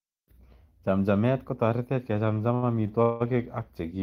Chamchamet kotoretech kechamcham amitwogik ak che